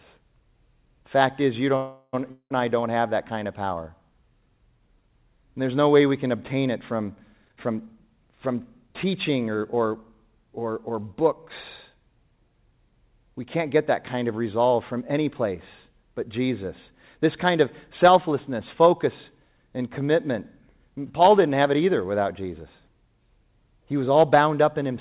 Fact is, you, don't, and I don't have that kind of power. And there's no way we can obtain it from, from, from teaching or, or or, or books. We can't get that kind of resolve from any place but Jesus. This kind of selflessness, focus, and commitment. Paul didn't have it either without Jesus. He was all bound up in